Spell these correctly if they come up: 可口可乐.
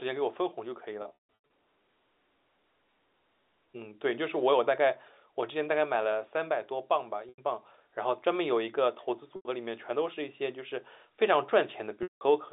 间给我分红就可以了。嗯，对，就是我有大概，我之前大概买了三百多磅吧，英镑，然后专门有一个投资组合，里面全都是一些就是非常赚钱的，比口可